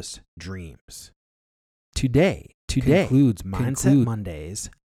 Dreams. Today concludes Mindset Monday's